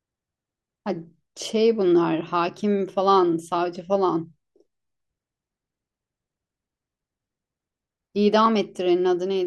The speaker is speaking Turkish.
Ha, şey bunlar hakim falan savcı falan idam ettirenin adı neydi?